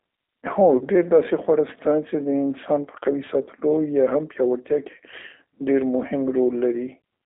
هو، ډیر داسې خواړه سته څې د انسان په قوي ساتلو یا هم پیاوړتیا کې ډير مهم رول لري.